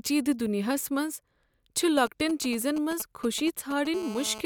پیچیدٕ دنیاہس منٛز چھ لۄکٹٮ۪ن چیزن منٛز خوشی ژھانڈٕنۍ مُشکل۔